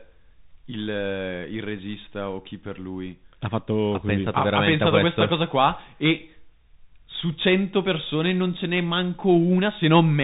il, il regista o chi per lui ha fatto così. Ha pensato, ha, ha pensato a questa cosa qua e su 100 persone non ce n'è manco una se non